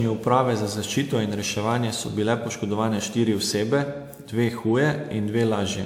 uprave za zaščito in reševanje so bile poškodovane štiri osebe, dve huje in dve lažje.